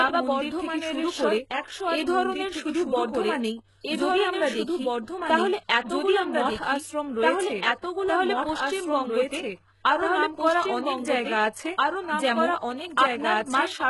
বাবা বর্ধমানেরশ্বর একশো আট মন্দির থেকে শুরু করে এ ধরনের শুধু বর্ধমানেই যদি আমরা দেখি তাহলে এতগুলো মঠ আশ্রম রয়েছে তাহলে পশ্চিমবঙ্গতে আরও নাম করা অনেক জায়গা আছে যেমন আপনার মা